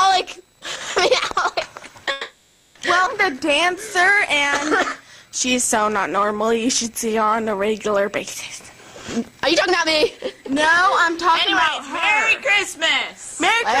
Alec. Well, the dancer, and she's so not normal. You should see her on a regular basis. Are you talking about me? No, I'm talking Anyways, about her. Merry Christmas. Merry Where?